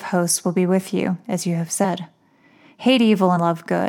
hosts, will be with you, as you have said. Hate evil and love good,